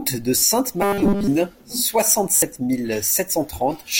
de Sainte-Marie-aux-Mines, soixante-sept mille sept cent trente